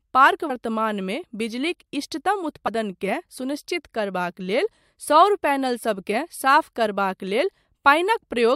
park वर्तमानमे बिजलीक इष्टतम उत्पादनकेँ सुनिश्चित करबाक लेल सौर पैनलसभकेँ साफ करबाक लेल पानिक प्रयोग